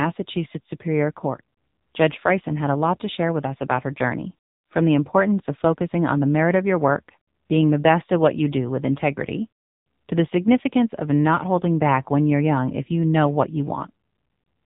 Massachusetts Superior Court. Judge Frison had a lot to share with us about her journey, from the importance of focusing on the merit of your work, being the best at what you do with integrity, to the significance of not holding back when you're young if you know what you want.